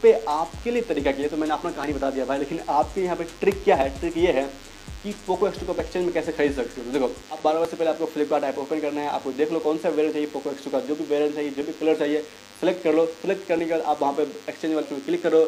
पे आपके लिए तरीका किया तो मैंने अपना कहानी बता दिया भाई लेकिन आपके यहाँ पे ट्रिक क्या है ट्रिक ये है कि पोको एक्स को आप एक्सचेंज में कैसे खरीद सकते हो तो देखो आपको बारह बजे से पहले आपको फ्लिपकार्ट ऐप ओपन करना है आपको देख लो कौन सा वेरियंट चाहिए पोको एक्स का जो भी वेरियंट चाहिए जो भी कलर चाहिए सेलेक्ट कर लो सेलेक्ट करने के बाद आप वहाँ पर एक्सचेंज वाले ऑप्शन में क्लिक करो